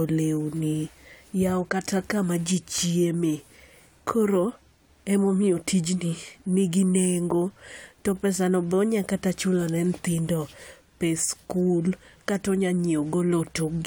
lewni, yawo kata ka ma ji chiem. Koro ema omiyo tjni ni gi nengo to pesa no be onya kata chulo ne nyithindo pes skul kata onya nyiewo go loo to